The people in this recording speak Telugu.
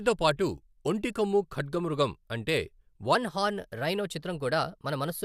పాటు ఒంటి కొమ్ము ఖడ్గమృగం అంటే వన్ హార్న్ రైనో చిత్రం కూడా మన